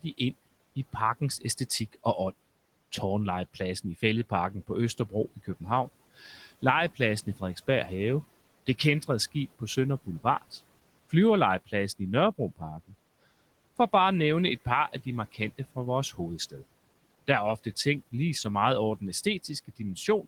de ind i parkens æstetik og ånd. Tårnlegepladsen i Fældeparken på Østerbro i København, legepladsen i Frederiksberg Have, det kendrede skib på Sønder Boulevard, flyverlegepladsen i Nørrebroparken, for bare at nævne et par af de markante fra vores hovedstad. Der er ofte tænkt lige så meget over den æstetiske dimension